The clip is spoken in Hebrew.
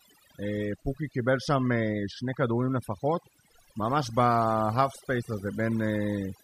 אה, פוקי קיבל שם אה, שני כדורים לפחות, ממש בהאף ספייס הזה בין, אה,